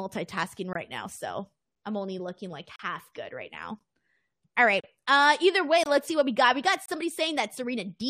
multitasking right now, so I'm only looking like half good right now. All right. Uh, either way, let's see what we got. We got somebody saying that Serena Deeb